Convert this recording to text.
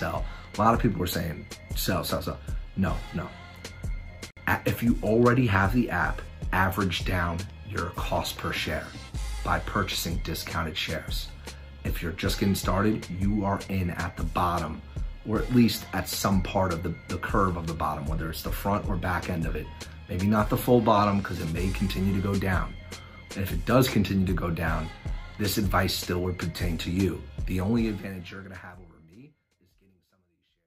sell. A lot of people were saying, sell, sell, sell. No, no. If you already have the app, average down your cost per share by purchasing discounted shares. If you're just getting started, you are in at the bottom or at least at some part of the, the curve of the bottom, whether it's the front or back end of it. Maybe not the full bottom because it may continue to go down. And if it does continue to go down, this advice still would pertain to you. The only advantage you're gonna have over me is getting some of these